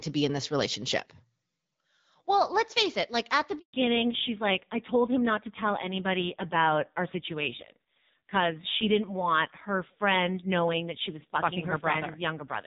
to be in this relationship. Well, let's face it. Like at the beginning, she's like, I told him not to tell anybody about our situation because she didn't want her friend knowing that she was fucking, fucking her, her friend's younger brother.